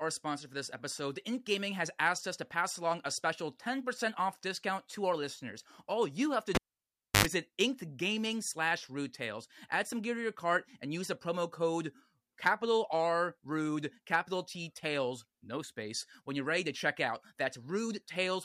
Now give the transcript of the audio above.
our sponsor for this episode, Ink Gaming has asked us to pass along a special 10% off discount to our listeners. All you have to visit Inked Gaming slash Rude Tales, add some gear to your cart, and use the promo code capital R Rude, capital T Tales, no space, when you're ready to check out. That's Rude Tales